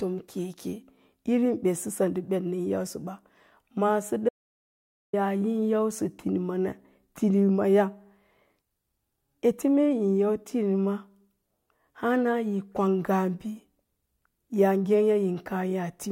ɓə keke irin ɓetasəsa ndə bet nən yangsəɓa, maaso ɗəm yaa yin yausə timima, tinimayá, ete mee yin yau tinima hana yi kwang ngaa bi, yaa ngékya yin káá yaa